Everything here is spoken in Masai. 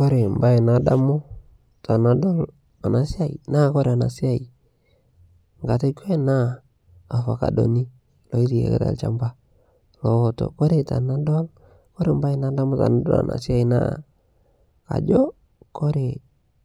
Ovacodoni loitayaki te lshambaa, kore sii ntokii